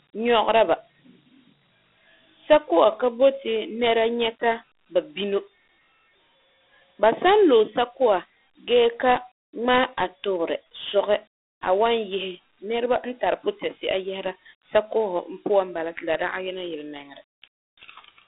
boti nɛra nyɛta ba binɔ. Ba san lo'e sakua gee ka ŋmaa a tuberɛ sɔgɛ, a wan yehena nɛreba n tari putisia yese sakua puan ti la dage yelemiŋerɛ.